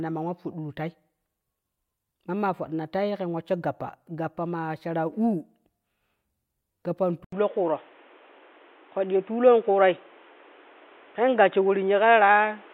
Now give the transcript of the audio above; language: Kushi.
man wa ⼲udɗuru tai, mamma ⼲oddina tai ken wessho gappa, gappa mau shara uu, gappan tulo kuuro koddi ye tulon kuuroi, ken gassho worin ye kera